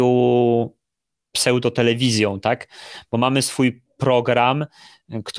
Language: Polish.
pseudotelewizją, tak? Bo mamy swój program, który